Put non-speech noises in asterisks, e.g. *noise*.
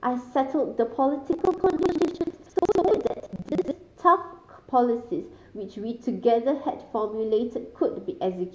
I settled the political conditions so that this tough *noise* policies which we together had formulated could be